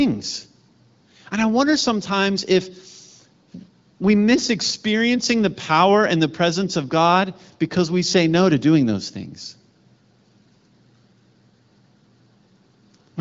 things. And I wonder sometimes if we miss experiencing the power and the presence of God because we say no to doing those things.